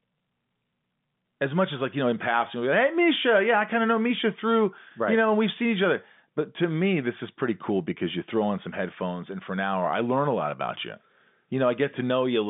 as much as like you know in passing, like, hey Misha, yeah, I kind of know Misha through right. you know, and we've seen each other. But to me, this is pretty cool because you throw on some headphones, and for an hour, I learn a lot about you you know, I get to know you a